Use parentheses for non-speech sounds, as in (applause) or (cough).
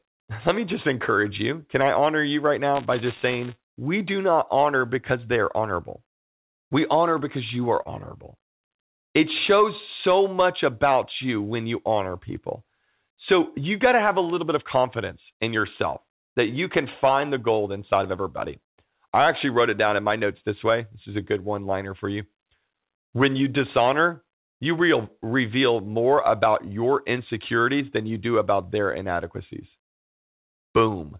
(laughs) Let me just encourage you. Can I honor you right now by just saying, we do not honor because they're honorable. We honor because you are honorable. It shows so much about you when you honor people. So you got to have a little bit of confidence in yourself that you can find the gold inside of everybody. I actually wrote it down in my notes this way. This is a good one liner for you. When you dishonor, you re- reveal more about your insecurities than you do about their inadequacies. Boom.